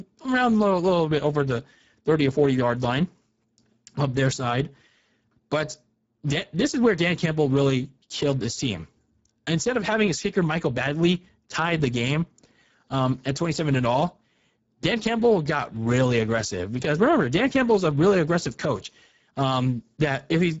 around a little, little bit over the 30 or 40 yard line of their side. But Dan, this is where Dan Campbell really killed this team. Instead of having his kicker Michael Badgley tied the game um, at 27 and all, Dan Campbell got really aggressive because remember Dan Campbell's a really aggressive coach. Um, that if he